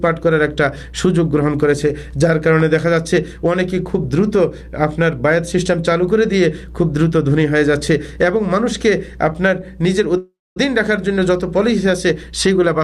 করার একটা সুযোগ গ্রহণ করেছে যার কারণে দেখা যাচ্ছে অনেকে খুব দ্রুত আপনার বায়াত সিস্টেম চালু করে দিয়ে খুব দ্রুত ধনী হয়ে যাচ্ছে এবং মানুষকে আপনার নিজের অধীন রাখার জন্য যত পলিসি আছে সেগুলো